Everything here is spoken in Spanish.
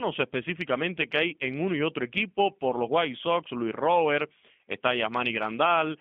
específicamente que hay en uno y otro equipo por los White Sox, Luis Robert, está Yasmani Grandal,